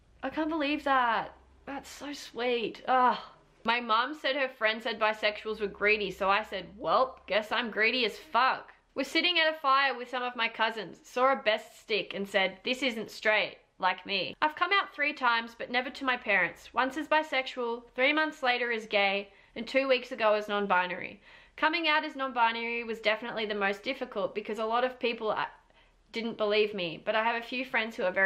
I can't believe that. That's so sweet. Ugh. My mom said her friend said bisexuals were greedy, so I said, well, guess I'm greedy as fuck. We're sitting at a fire with some of my cousins, saw a best stick and said, this isn't straight, like me. I've come out three times, but never to my parents. Once as bisexual, three months later as gay, and two weeks ago as non-binary. Coming out as non-binary was definitely the most difficult because a lot of people uh, didn't believe me, but I have a few friends who are very